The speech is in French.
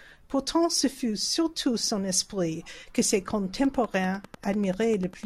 Pourtant ce fut surtout son esprit que ses contemporains admiraient le plus